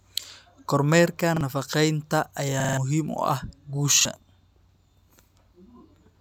Kormeerka nafaqeynta ayaa muhiim u ah guusha.